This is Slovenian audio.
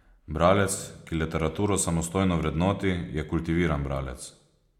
Bralec, ki literaturo samostojno vrednoti, je kultiviran bralec.